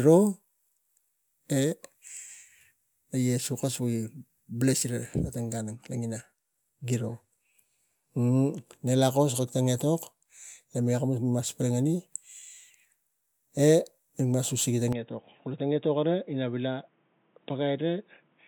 giro e na iesu kas wo gi bless sira lo tang gan ang logina, giro. ne lakos kak tang eok ina mit akamus mas palanganie mik mas usigi tang etok, kula tang etok gara ina vila pagai ira